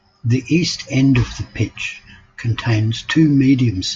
The east end of the pitch contains two medium-sized